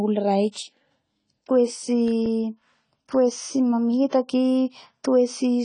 raiky toetsy toetsy tsy mamitaky i tsoetsy